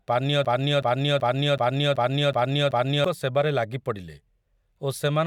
ପାନୀୟଜଳ, ସେବାରେ ଲାଗିପଡ଼ିଲେ ଓ ସେମାନଙ୍କ